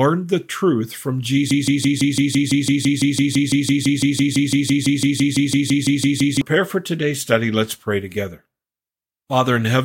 learn the truth from Jesus prepare for today's study, let's pray together. Father in heaven,